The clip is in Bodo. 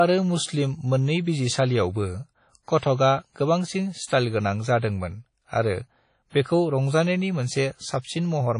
आरो मुस्लिम मोननै बिजिरसालिआवबो, कथकआ गोबांसिन स्टाइलगोनां जादोंमोन आरो बेखौ रंजानायनि मोनसे साबसिन महर